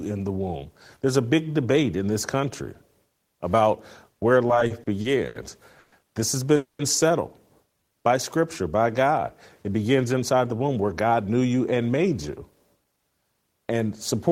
in the womb. There's a big debate in this country about where life begins. This has been settled by Scripture, by God. It begins inside the womb where God knew you and made you. And supporting